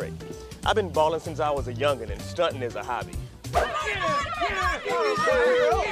I've been balling since I was a youngin', and stunting is a hobby